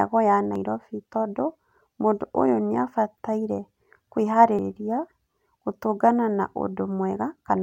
mĩago ya Nairobi tondũ mũndũ ũyũ nĩafataire kwĩharĩrĩria gũtũngana na ũndũ mwega kana